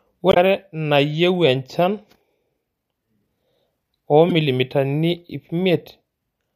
Ore enkare neyieu enchan oo milimitani ipmiet